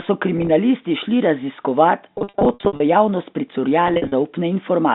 so kriminalisti šli raziskovat, od kod so v javnost pricurljale zaupne